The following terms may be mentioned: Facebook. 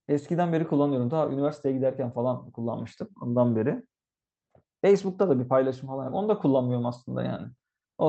eskiden beri kullanıyorum. Daha üniversiteye giderken falan kullanmıştım ondan beri. Facebook'ta da bir paylaşım falan. yap- Onu da kullanmıyorum aslında yani. O